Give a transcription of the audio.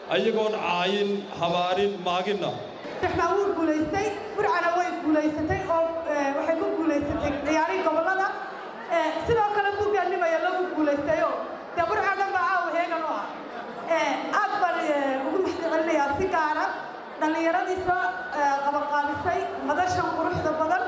ayagoon caayin habaarin maaginna saxmaamuur guulaystay burcana way guulaysatay oo eh, waxay ku guulaysatay ciyaarihii gobollada eh, sidoo kale bugaanimaya lagu guulaystayo dee burcana macaaw heegan u ah eh, aad baan ugu maxdicelinayaa si gaara ah. dhallinyaradiisa qabanqaabisay madashan quruxda badan